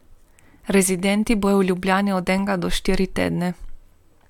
Rezidenti bodo v Ljubljani od enega do štiri tedne.